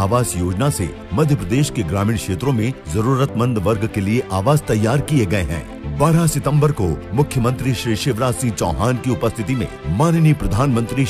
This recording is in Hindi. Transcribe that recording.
आवास योजना से मध्य प्रदेश के ग्रामीण क्षेत्रों में जरूरतमंद वर्ग के लिए आवास तैयार किए गए हैं 12 सितंबर को मुख्यमंत्री श्री शिवराज सिंह चौहान की उपस्थिति में माननीय प्रधानमंत्री